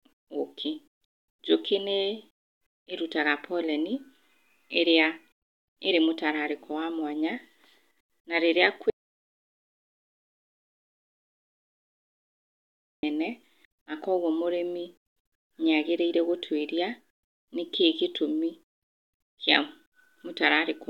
ũkĩ. Njũkĩ nĩ ĩrutaga boreni ĩrĩa ĩrĩ mũtarararĩko wa mwanya, na rĩrĩa kũrĩ mũnene na kuoguo mũrĩmi nĩagĩrĩire gũtuĩria nĩkĩĩ gĩtũmi gĩa mũtararĩko